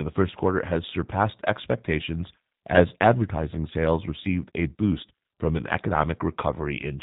in the first quarter has surpassed expectations as advertising sales received a boost from an economic recovery in